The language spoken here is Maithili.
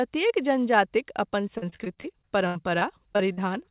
प्रत्येक जनजातिक अपन संस्कृति, परम्परा, परिधान